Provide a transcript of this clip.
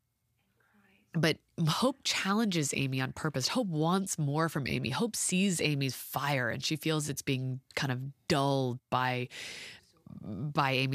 But Hope challenges Amy on purpose. Hope wants more from Amy. Hope sees Amy's fire and she feels it's being kind of dulled by by Amy's